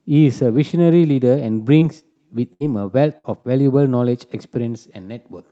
he is a visionary leader and brings with him a wealth of valuable knowledge experience and networks